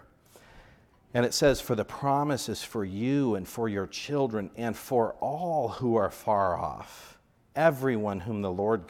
And it says, For the promise is for you and for your children and for all who are far off, everyone whom the Lord